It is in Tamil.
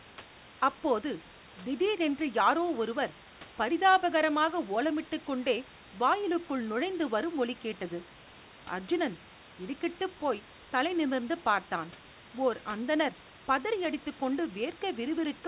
அப்போது திடீரென்று யாரோ ஒருவர் பரிதாபகரமாக ஓலமிட்டுக் கொண்டே வாயிலுக்குள் நுழைந்து வரும் ஒலி கேட்டது அர்ஜுனன் திடுக்கிட்டுப் போய் தலை நிமிர்ந்து பார்த்தான் ஓர் அந்தனர் பதறியடித்துக் கொண்டு வேர்க்க விறுவிறுக்க